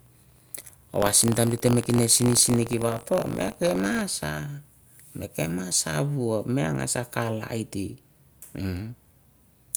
va sim time ke sinisinit vator ke masa ke masa kawo ke masa kelei te